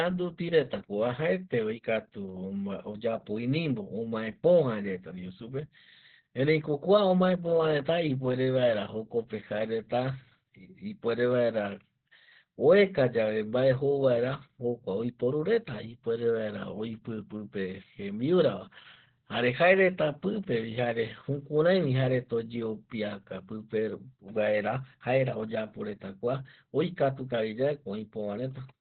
Yanduti reta iteleraña oiporu oyuka mbae pɨpe vaera oguata jupi vaera jare oiko pɨpe vaera, iyembo kate pɨpe vaera jare imiari jokua ndie ipuere vaera jokuare jaereta jukurai yoguɨreko